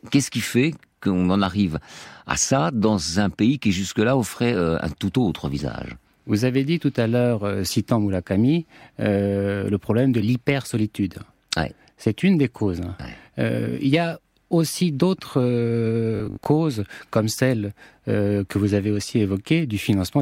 Qu'est-ce qui fait qu'on en arrive à ça dans un pays qui jusque-là offrait un tout autre visage vous avez dit tout à l'heure, euh, citant Murakami, euh, le problème de l'hyper-solitude. C'est une des causes. Hein. Euh, il y a aussi d'autres euh, causes, comme celle que vous avez aussi évoquée, du financement